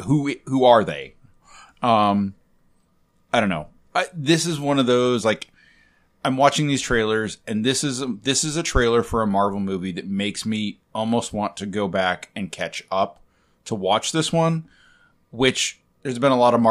who who are they? Um I don't know. I, this is one of those like I'm watching these trailers, and this is this is a trailer for a Marvel movie that makes me almost want to go back and catch up to watch this one. Which there's been a lot of